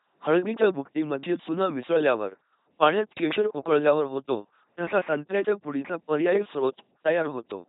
हळदीच्या भुकटीमध्ये चुना मिसळल्यावर, पाण्यात केशर उकळल्यावर होतो, तसा संत्र्याच्या पुडीचा पर्यायी स्रोत तयार होतो.